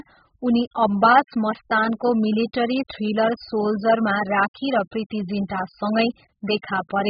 उनी अब्बास मस्तानको military thriller सोल्जरमा राखी र प्रीति जिन्टासँगै देखा परे।